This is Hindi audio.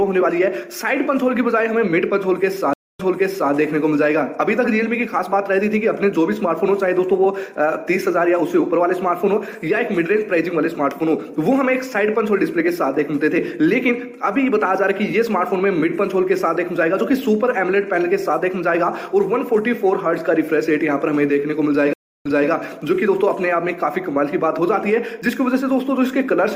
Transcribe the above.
होने वाली है साइड पंच होल की बजाय हमें मिड पंच होल के साथ देखने को मिल जाएगा अभी तक Realme की खास बात रहती थी कि अपने जो भी स्मार्टफोन हो चाहे दोस्तों वो तीस हजार या उससे ऊपर वाले स्मार्टफोन हो या एक मिड रेंज प्राइसिंग वाले स्मार्टफोन हो वो हमें एक साइड पंच होल डिस्प्ले के साथ देख मिलते थे लेकिन अभी बताया जा रहा है कि ये स्मार्टफोन में मिड पंच होल के साथ देख जाएगा जो कि सुपर एमलेट पैनल के साथ देख जाएगा और वन फोर्टी का रिफ्रेश रेट यहाँ पर हमें देखने को मिल जाएगा जो कि दोस्तों अपने आप में काफी काफी कमाल की बात हो जाती है जिसकी वजह से दोस्तों जो इसके कलर्स